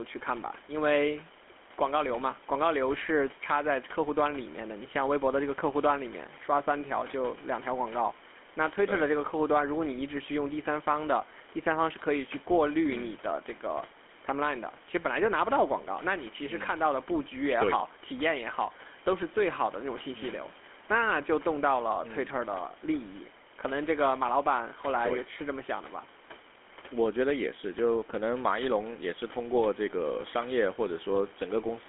去看吧，因为。广告流嘛，广告流是插在客户端里面的。你像微博的这个客户端里面，刷三条就两条广告。那 Twitter 的这个客户端，如果你一直去用第三方的，第三方是可以去过滤你的这个 timeline 的。其实本来就拿不到广告，那你其实看到的布局也好，体验也好，都是最好的那种信息流，那就动到了 Twitter 的利益。可能这个马老板后来也是这么想的吧。我觉得也是，就可能马一龙也是通过这个商业或者说整个公司